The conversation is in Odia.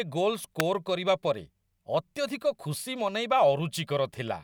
ଗୋଲ୍ ସ୍କୋର କରିବା ପରେ ଅତ୍ୟଧିକ ଖୁସି ମନେଇବା ଅରୁଚିକର ଥିଲା।